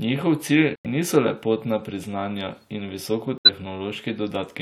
Njihov cilj niso lepotna priznanja in visokotehnološki dodatki.